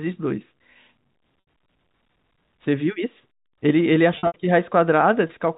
vezes dois. Você viu isso? Ele, ele achava que raiz quadrada se